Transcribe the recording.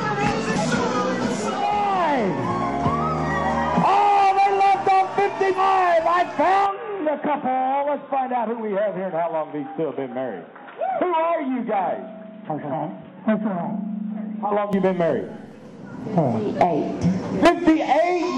a couple. Let's find out who we have here and how long these two have been married. Who are you guys? How long you been married? 58. 58